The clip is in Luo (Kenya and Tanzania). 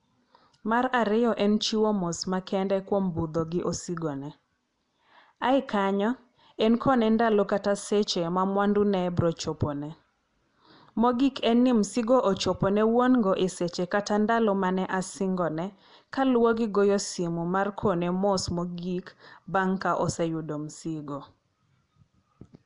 Mar ariyo en chiwo mos makende kuom budho gi osigone. Aye kanyo, en kone ndalo kata seche ma mwandune brochopone. Mogik en ni msigo ochopone wuon go e seche kata ndalo mane asingone kaluwo gi goyo simo mar kone mos mogik bang' ka oseyudo msigo.